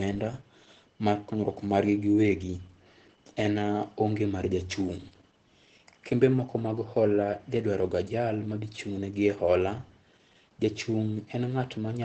omenda mar konyruok margi giwegi en onge mar jachung' . Kembe moko mag hola oja dwaro ga jal madhi chung' ne gi e hola. Jachung' en ng'at manyalo